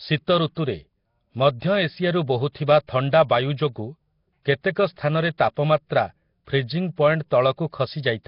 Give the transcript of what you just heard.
ଶୀତ ଋତୁରେ, ମଧ୍ୟ ଏସିଆରୁ ବୋହୁଥିବା ଥଣ୍ଡା ବାୟୁ ଯୋଗୁ କେତେକ ସ୍ଥାନରେ ତାପମାତ୍ରା ଫ୍ରୀଜିଂ ପଏଣ୍ଟ ତଳକୁ ଖସି ଯାଇଥାଏ